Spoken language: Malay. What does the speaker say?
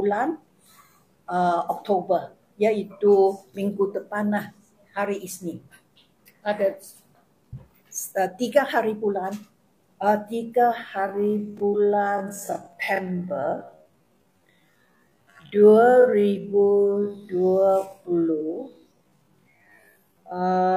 bulan uh, Oktober iaitu minggu depanlah hari Isnin pada uh, tiga hari bulan uh, tiga hari bulan September 2020 uh,